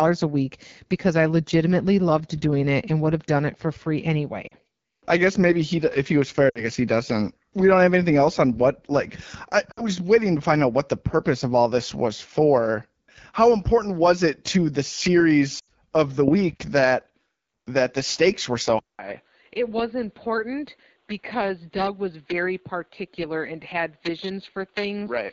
a week because I legitimately loved doing it and would have done it for free anyway. I guess maybe he, if he was fired, guess he doesn't. We don't have anything else on what, like, I, was waiting to find out what the purpose of all this was for. How important was it to the series of the week that that the stakes were so high? It was important, because Doug was very particular and had visions for things. Right.